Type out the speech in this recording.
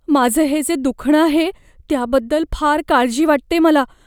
माझं हे जे दुखणं आहे त्याबद्दल फार काळजी वाटतेय मला.